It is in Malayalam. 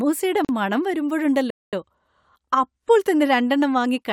സമൂസയുടെ മണം വരുമ്പോഴുണ്ടല്ലോ, അപ്പോൾ തന്നെ രണ്ടെണ്ണം വാങ്ങി